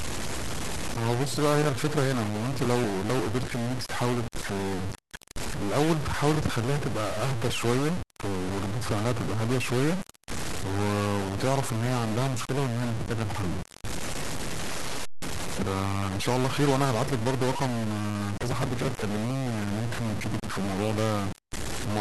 هو بص بقى هي الفكرة هنا هو انت لو لو قدرت ان انت تحاولي ت- الاول تحاولي تخليها تبقى اهدى شوية وردود فعلها تبقى هادية شوية و... وتعرف ان هي عندها مشكلة وان هي محتاجة الحل ان شاء الله خير وانا هبعت لك برضو رقم آه، كذا حد كده تكلميه آه، ممكن يفيدك في الموضوع ده هم